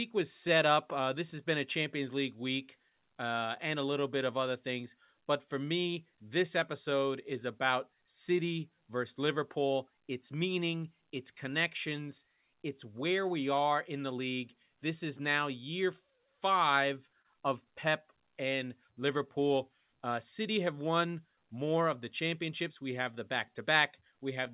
week was set up. Uh, this has been a Champions League week uh, and a little bit of other things. But for me, this episode is about City versus Liverpool, its meaning, its connections, it's where we are in the league. This is now year five of Pep and Liverpool. Uh, City have won more of the championships. We have the back to back, we have